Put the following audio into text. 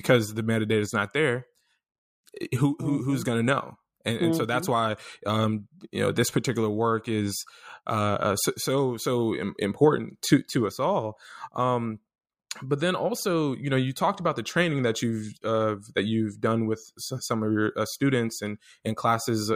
because the metadata is not there, eh, who, who mm-hmm. who's going to know? And, and so that's mm-hmm. why um, you know this particular work is uh, uh so so, important to to us all. Um, but then also, you know, you talked about the training that you've uh, that you've done with some of your uh, students and and classes